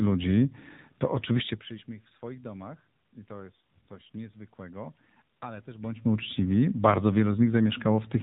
ludzi, to oczywiście przyjęliśmy ich w swoich domach i to jest coś niezwykłego, ale też bądźmy uczciwi, bardzo wielu z nich zamieszkało w tych